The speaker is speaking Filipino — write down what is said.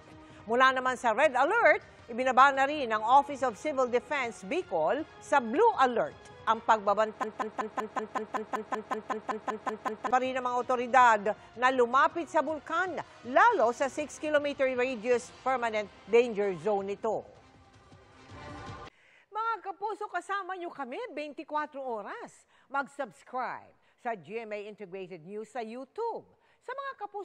Mula naman sa red alert, ibinaba na rin ng Office of Civil Defense Bicol sa blue alert ang pagbabantay. pa rin ng mga otoridad na lumapit sa bulkan, lalo sa 6-kilometer radius permanent danger zone nito. Mga kapuso, kasama niyo kami 24 oras. Mag-subscribe sa GMA Integrated News sa YouTube. Sa mga kapuso